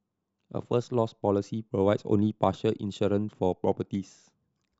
a First Loss policy provides only partial insurance for properties